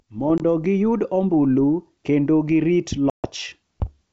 Mondo giyud ombulu kendo girit loch.